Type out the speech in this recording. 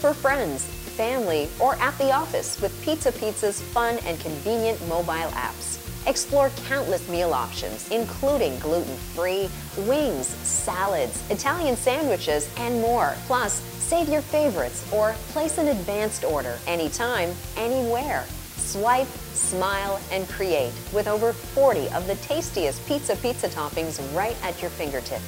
for friends, family, or at the office with Pizza Pizza's fun and convenient mobile apps. Explore countless meal options, including gluten-free, wings, salads, Italian sandwiches, and more. Plus, save your favorites or place an advanced order anytime, anywhere. Swipe, smile, and create with over 40 of the tastiest pizza pizza toppings right at your fingertips.